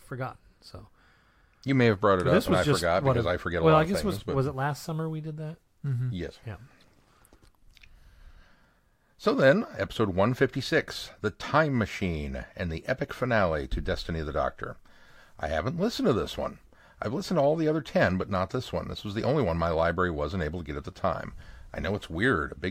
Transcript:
forgotten. So you may have brought it this up, and I forgot because of, I forget a well, lot. Well, I guess things, was but... was it last summer we did that? Mm-hmm. Yes. Yeah. So then, episode 156, The Time Machine, and the epic finale to Destiny of the Doctor. I haven't listened to this one. I've listened to all the other 10, but not this one. This was the only one my library wasn't able to get at the time. I know it's weird, a big